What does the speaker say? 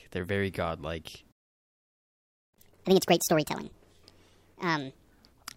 They're very godlike. I think it's great storytelling. Um,